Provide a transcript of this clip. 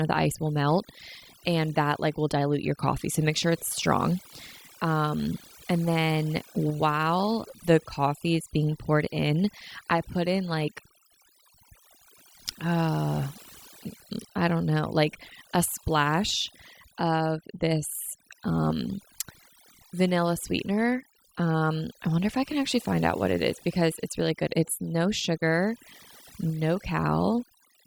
of the ice will melt and that like will dilute your coffee. So make sure it's strong. Um, and then while the coffee is being poured in, I put in like uh I don't know, like a splash of this um vanilla sweetener um, I wonder if I can actually find out what it is because it's really good. It's no sugar, no cal,